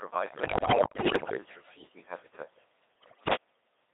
provide an important winter feeding habitat.